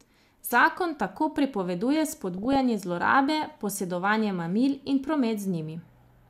Zakon tako prepoveduje spodbujanje zlorabe, posedovanje mamil in promet z njimi.